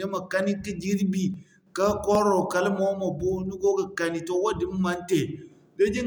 ni ma kani ka jirbi ka kwarro kala mo ma bo ni go ga kani toh wadin man te. Da